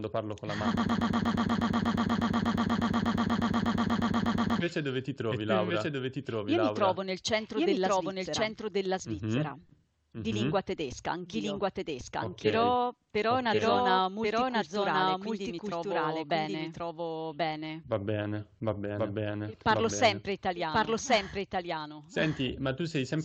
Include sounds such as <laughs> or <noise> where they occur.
parlo con la mamma. <laughs> invece dove ti trovi, Laura? Io mi trovo nel centro della Svizzera, mm-hmm. di lingua tedesca anch'io. Okay. Però, però, è una zona multiculturale, quindi mi trovo bene. Va bene, va bene. E parlo sempre italiano. <laughs> Senti, ma tu sei sempre